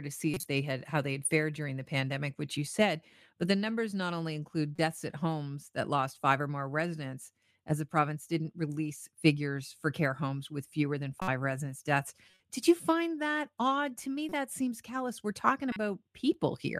to see if they had how they had fared during the pandemic, which you said. But the numbers not only include deaths at homes that lost five or more residents, as the province didn't release figures for care homes with fewer than five residents' deaths. Did you find that odd? To me, that seems callous. We're talking about people here.